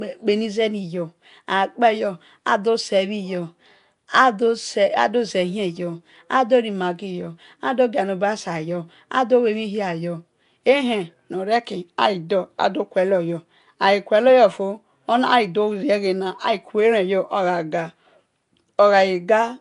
kpeni zeni zo agha kpe yor ato sehhi yor ado ze hie zor ador hel mhi yor ado ze hie zor ador hel mhi hia yor ehen nor reki ador a der kue lor yor aghi kueren yor ogha ga oghai ga